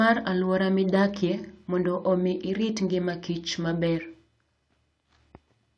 mar alwora midakie mondo omi irit ngima kich maber.